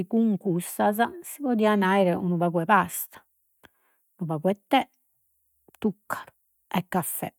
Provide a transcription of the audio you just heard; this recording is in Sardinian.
cun cussas si podiat aere unu pagu 'e pasta, unu pagu 'e te, tuccaru e caffè